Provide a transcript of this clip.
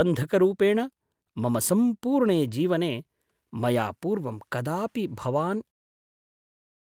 प्रबन्धकरूपेण मम सम्पूर्णे जीवने, मया पूर्वं कदापि भवान् एतावान्